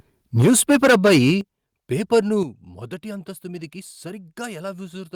news paper అబ్బాయి పేపర్ను మొదటి అంతస్తు మీదికి సరిగ్గా ఎలా విసురుతాడో